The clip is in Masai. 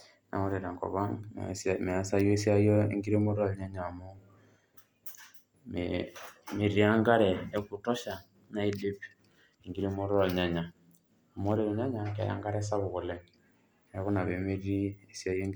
amu ore tenkop ang meesayu esiai enkiremoto ornyanya amu, metii enkare e kutosha naidip enkiremoto ornyanya. Amu ore irnyanya, keya enkare sapuk oleng. Neeku ina pemetii esiai